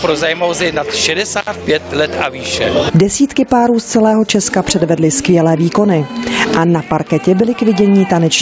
pro zajímavost je nad 65 let a výše. Desítky párů z celého Česka předvedly skvělé výkony a na parketě byli k vidění tanečníci